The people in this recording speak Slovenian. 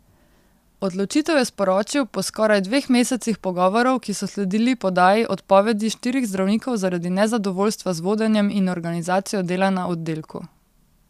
Odločitev je sporočil po skoraj dveh mesecih pogovorov, ki so sledili podaji odpovedi štirih zdravnikov zaradi nezadovoljstva z vodenjem in organizacijo dela na oddelku.